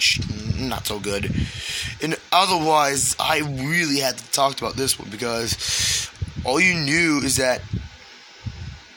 not so good. And otherwise, I really had to talk about this one because all you knew is that